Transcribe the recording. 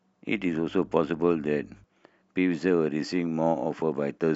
it is also possible that Pfizer will receive more offer by